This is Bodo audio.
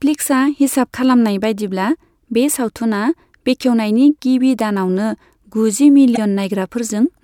नेटफ्लिक्सआ हिसाब खलामनाय बायदिब्ला, बे सावथुना बेखेवनायनि गिबि दानआवनो गुजि मिलियन नायग्राफोरजों